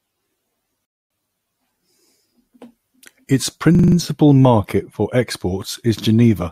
Its principal market for exports is Geneva.